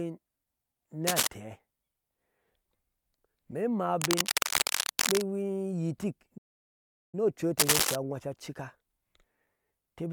na antee imeeh maah abin miki iyitik noo oche eteso a weeh sa cika, inteeh